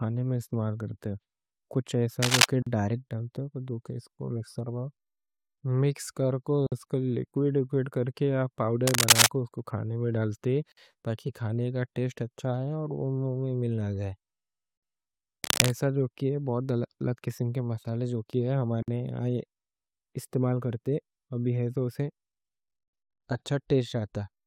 کھانے میں استعمال کرتے، کچھ ڈائریکٹ ڈالتے، دوکے اس کو مکسر میں مکس کر کے اس کو لیکوئیڈ کر کے پاؤڈر بنا کے کھانے میں ڈالتے، تاکہ کھانے کا ٹیسٹ اچھا رہے اور ان میں مل جائے۔ الگ الگ قسم کے مصالحے ہم استعمال کرتے، ابھی اس سے اچھا ٹیسٹ آتا۔